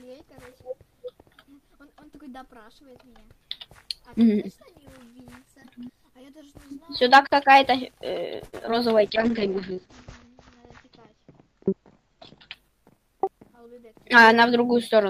а а Сюда какая-то э, розовая тянка бежит. А, а она в другую сторону